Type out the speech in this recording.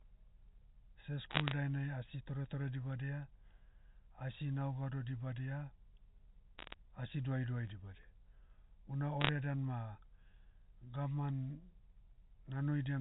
Seh skul dainai asi toretore dibadia, asi nao gado dibadia, asi duaiduai dibadia. Una orea dan ma, gavman, nanoidiam